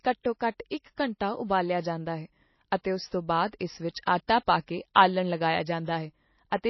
ਘੱਟੋ ਘੱਟ ਇੱਕ ਘੰਟਾ ਉਬਾਲਿਆ ਜਾਂਦਾ ਹੈ ਅਤੇ ਉਸ ਤੋਂ ਬਾਅਦ ਇਸ ਵਿੱਚ ਆਟਾ ਪਾ ਕੇ ਆਲਣ ਲਗਾਇਆ ਜਾਂਦਾ ਹੈ ਅਤੇ